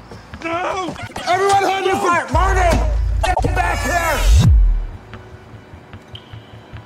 No! Everyone hold your fire! Marty! Get back here!